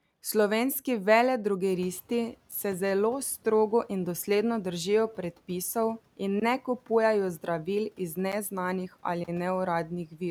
Slovenski veledrogeristi se zelo strogo in dosledno držijo predpisov in ne kupujejo zdravil iz neznanih ali neuradnih